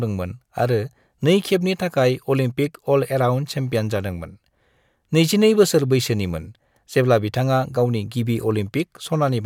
उनसंदोंमोन आरो नैखेबनि थाखाय अलिम्पिक अल-एराउन्ड चेम्पियन जादोंमोन, 22 बोसोर बैसोनिमोन, जेब्ला बिथाङा गावनि गिबि अलिम्पिक सनानि